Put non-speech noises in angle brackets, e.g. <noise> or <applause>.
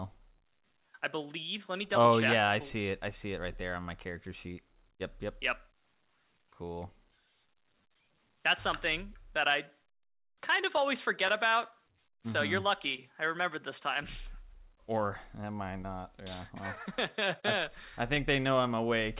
I believe. Let me double. Oh check. yeah, I see it. I see it right there on my character sheet. Yep, yep, yep. Cool. That's something that I kind of always forget about. So mm-hmm. you're lucky. I remembered this time. <laughs> Or am I not? Yeah. Well, I, I think they know I'm awake